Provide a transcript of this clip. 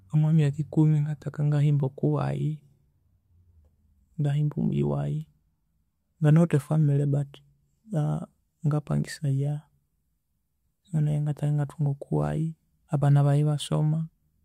Omwa myaka ikumi ngathaka ngahimbe okwa waghe ngahimbe omughi waghe nganawithe e famile but ngambangisaya nghe ngathaka engathunga okwa waghe abana baghe ebasoma,